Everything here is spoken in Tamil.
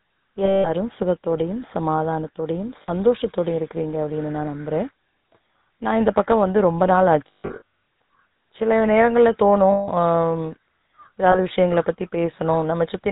எல்லாரும் சுகத்தோடையும் சமாதானத்தோடையும் சந்தோஷத்தோடையும் இருக்கிறீங்க அப்படின்னு நான் நம்புகிறேன் நான் இந்த பக்கம் வந்து ரொம்ப நாள் ஆச்சு சில நேரங்களில் தோணும் ஏதாவது விஷயங்களை பற்றி பேசணும் நம்ம சுற்றி